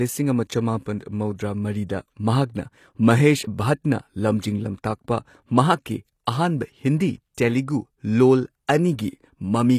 ꯂꯤꯁꯤꯡ ꯑꯃ ꯆꯃꯥꯄꯟ ꯃꯧꯗ꯭ꯔꯥ ꯃꯔꯤꯗ ꯃꯍꯥꯛꯅ ꯃꯍꯦꯁ ꯚꯠꯅ ꯂꯝꯖꯤꯡ ꯂꯝꯇꯥꯛꯄ ꯃꯍꯥꯛꯀꯤ ꯑꯍꯥꯟꯕ ꯍꯤꯟꯗꯤ ꯇꯦꯂꯨꯒꯨ ꯂꯣꯜ ꯑꯅꯤꯒꯤ